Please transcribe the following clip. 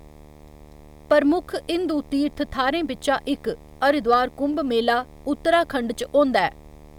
प्रमुख हिंदू तीर्थ थाह्‌रें बिच्चा इक, हरिद्वार कुंभ मेला, उत्तराखंड च होंदा ऐ।